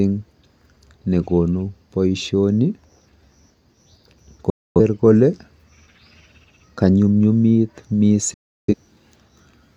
negonu boishoni kogerr kole kanyumnyumit mising